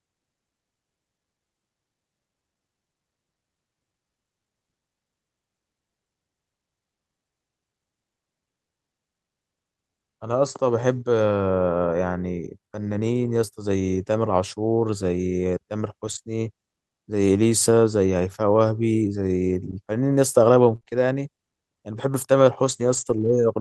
انا يا اسطى بحب آه، يعني فنانين يا اسطى زي تامر عاشور زي تامر حسني زي اليسا زي هيفاء وهبي زي الفنانين يا اسطى اغلبهم كده يعني يعني بحب في تامر حسني يا اسطى اللي هي